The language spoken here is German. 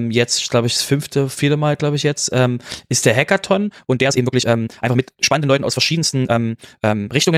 jetzt, glaube ich, das fünfte, vierte Mal, glaube ich, jetzt, ähm, ist der Hackathon und der ist eben wirklich ähm, einfach mit spannenden Leuten aus verschiedensten ähm, ähm, Richtungen